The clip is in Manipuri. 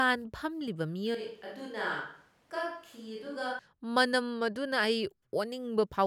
ꯐꯝꯂꯤꯕ ꯃꯤꯑꯣꯏ ꯑꯗꯨꯅ ꯀꯛꯈꯤ ꯑꯗꯨꯒ ꯃꯅꯝ ꯑꯗꯨꯅ ꯑꯩ ꯑꯣꯅꯤꯡꯕ